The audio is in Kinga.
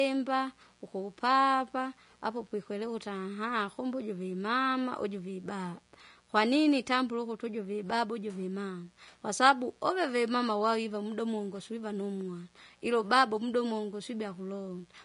ukupapa, apaukwelewa ukuti aahaa! kumbu uju vimama uju vibaba. Kwanini itambula ukuti uju vibaba uju vimama, kwasabu uve vimama waiva mudomo nguswiva numwana, ila ubaba umuda umungu usibya kulunda,